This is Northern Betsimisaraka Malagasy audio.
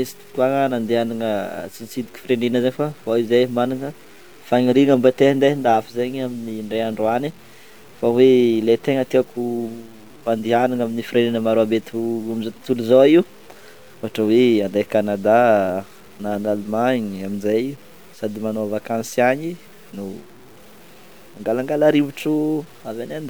nisy fotoagna nandehanagna nitsiditsidiky firenena zay fa fô izahay managna faniriagna mba te handeha andafy zegny amin'ny indray andro any, fa hoe le tegna tiako handehanagna amin'ny firenena maro aby eto amin'ny izao tontolo izao io ohatra hoe andeha Canada, na an'Allemagne amin'jay sady manao vakansy agny no mangalangala rivotro avy any